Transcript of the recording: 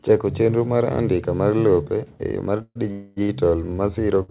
chako chenro mar andika mar lope e yoo mar dijital misiro